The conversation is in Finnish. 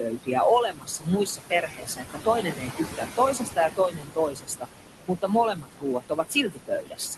olemassa muissa perheissä, että toinen ei tykkää toisesta ja toinen toisesta, mutta molemmat ruuat ovat silti pöydässä?